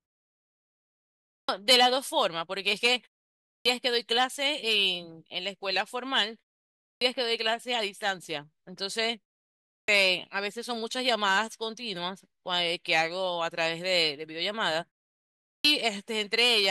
Bueno, de las dos formas, porque es que días que doy clases en, en la escuela formal días que doy clases a distancia. Entonces, este, a veces son muchas llamadas continuas cua- eh, que hago a través de, de videollamadas y este, entre ellas